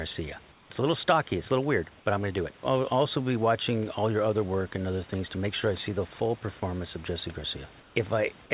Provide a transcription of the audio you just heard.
Garcia. It's a little stocky, it's a little weird, but I'm going to do it. I'll also be watching all your other work and other things to make sure I see the full performance of Jesse Garcia. If I